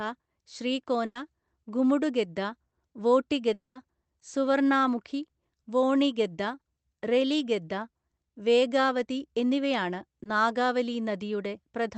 ശ്രീകോന, ഗുമുഡുഗെദ്ദ, വോട്ടിഗെദ്ദ, സുവർണാമുഖി, വോണിഗെദ്ദ, റെലിഗെദ്ദ, വേഗാവതി എന്നിവയാണ് നാഗാവലി നദിയുടെ പ്രധാന